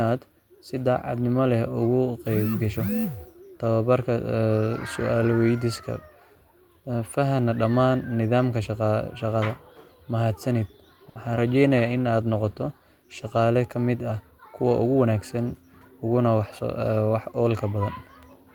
si daacadnimo leh uga qaybgasho tababarka, su’aalo weydiiso, fahanna dhammaan nidaamka shaqada. Mahadsanid, waxaana rajaynayaa in aad noqoto shaqaale ka mid ah kuwa ugu wanaagsan uguna wax-ku-oolka badan